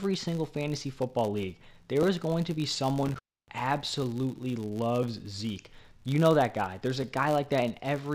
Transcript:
single fantasy football league, there is going to be someone absolutely loves Zeke. You know that guy. There's a guy like that in every